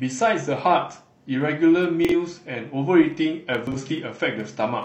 besides the heart irregular meals and overeating adversely affect the stomach